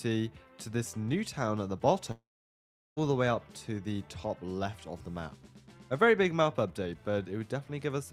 to this new town at the bottom all the way up to the top left of the map. A very big map update, but it would definitely give us some